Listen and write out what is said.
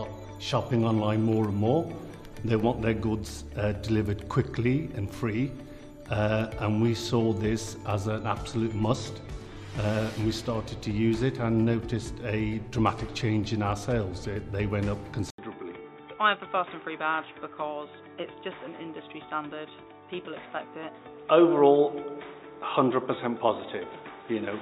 shopping online more and more. They want their goods uh, delivered quickly and free, uh, and we saw this as an absolute must. Uh, and we started to use it and noticed a dramatic change in our sales. It, they went up considerably. I have the fast and free badge because it's just an industry standard. People expect it. Overall, 100% positive. You know,